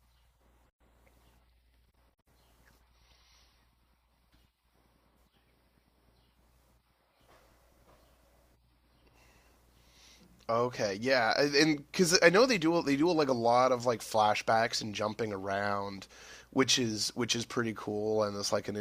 Okay, yeah, and- because I know they do they do like a lot of like flashbacks and jumping around, which is which is pretty cool, and it's like an